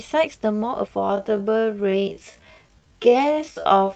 besides the more affordable rates guests of